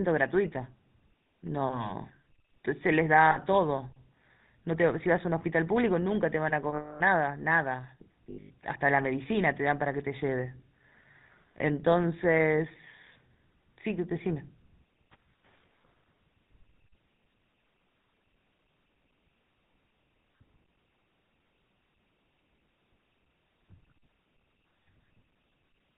gratuita. No, te- se les da todo. No te, si vas a un hospital público, nunca te van a cobrar nada, nada. Y hasta la medicina te dan para que te lleves. Entonces, sí, decime.